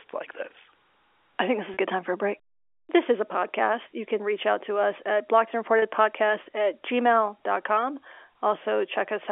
like this I think this is good time for a break. This is a podcast. You can reach out to us at blocked and reported podcast at gmail.com. Also, check us